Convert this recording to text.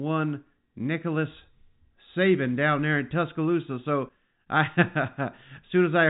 one Nicholas Saban down there in Tuscaloosa. So I, as soon as I